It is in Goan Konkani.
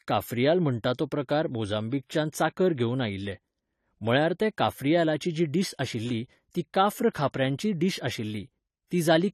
काफ्रिायल म्हणटा तो प्रकार मोजांबीकच्यान चाकर घेवन आयिल्ले. म्हळ्यार ते काफ्रियालाची जी डीश आशिल्ली ती काफ्र खापऱ्यांची डीश आशिल्ली. ती जाली